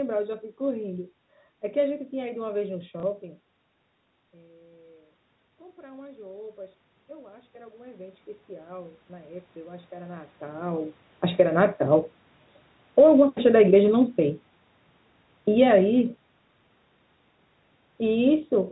lembrar eu já fico rindo. É que a gente tinha ido uma vez no shopping. comprar umas roupas. Eu acho que era algum evento especial na época, eu acho que era Natal, acho que era Natal, ou alguma festa da igreja, não sei. E aí, e isso,